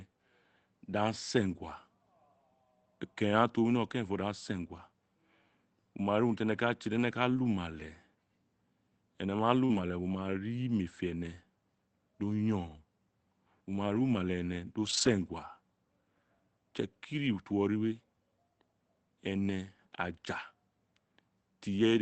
di aghan séngua ẹkérèn ghan ti o winọ kérènfọ dí a sẹngua wo ma ri urun tí umalè énọ ma lu umale wo ma rí umefe énè di o yon wo ma ri umale ene do sẹngua itse kial ti uwo ri we ene aja tí tí ireye de